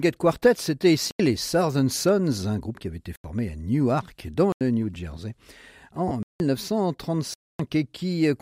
Gate Quartet, c'était ici les Southern Sons, un groupe qui avait été formé à Newark, dans le New Jersey, en 1935 et qui euh,